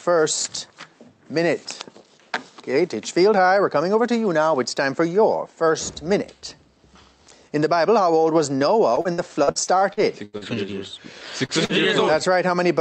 first minute. Okay, Titchfield High, we're coming over to you now. It's time for your first minute. In the Bible, how old was Noah when the flood started? 600 years. 600 years old. That's right. How many